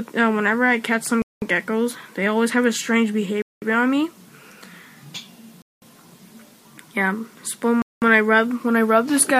with uh, whenever I catch some geckos, they always have a strange behavior on me. Yeah, spoon when I rub when I rub this